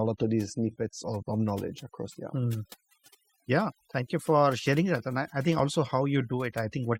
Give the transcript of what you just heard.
a lot of these snippets of, of knowledge across the app. Mm. Yeah, thank you for sharing that. And I, I, think also how you do it, I think what